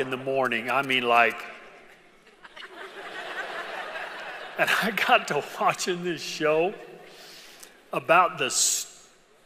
in the morning. I mean, like, and I got to watching this show about the stu-